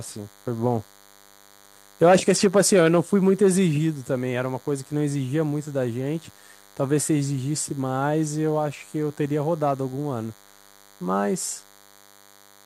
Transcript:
assim, foi bom. Eu acho que é tipo assim, ó, eu não fui muito exigido também, era uma coisa que não exigia muito da gente. Talvez se exigisse mais, eu acho que eu teria rodado algum ano. Mas.